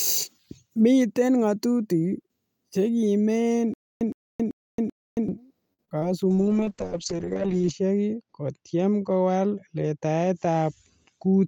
Miten ngatutik chekimen kasumumetab serikalishek kotyem kowal letaet ab